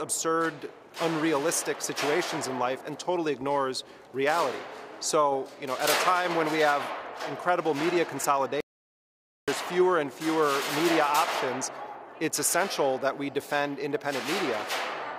absurd, unrealistic situations in life and totally ignores reality. So, you know, at a time when we have incredible media consolidation, there's fewer and fewer media options, it's essential that we defend independent media.